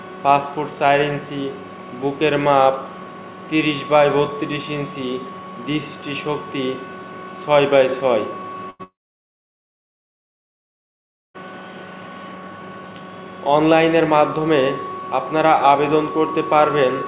পাঁচ ফুট চার ইঞ্চি বুকের মাপ তিরিশ বাই বত্রিশ ইঞ্চি দৃষ্টিশক্তি ছয় বাই ছয় অনলাইনের মাধ্যমে আপনারা আবেদন করতে পারবেন